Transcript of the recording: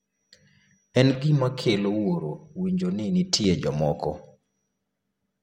en gima kelo wuoro winjo ni nitie jomoko